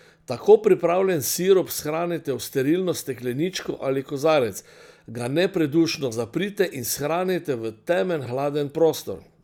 Tako pripravljen sirup shranite v sterilno stekleničko ali kozarec, ga nepredušno zaprite in shranite v temen, hladen prostor.